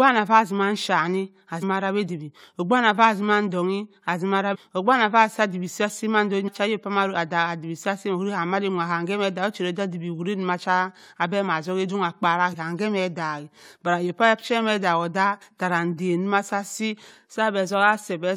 wani echanni atzima rawi eduwi ogbe wani ava simma ndong-eẹ atzima rawi ogbe wani afa si edawi asi-asi mando oda ayok cha ma odami eduwi asi-asi owuribe kun madin wowaa kam bhamma edam o chani da aduwi wari macha bẹ atzubui adong akpara aha kaam emẹ edaak-a but cha peẹ mo odak-odaak hara eden asi sa bẹ atzubua sẹ